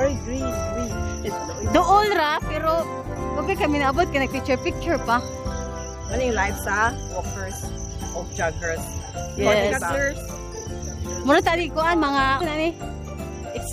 Very green, green. Dool ra, pero okay kami naabot ka nag-picture-picture pa. Ano yung life sa walkers, of joggers, yes. Walkers. Muna tadi ko an mga na ni? It's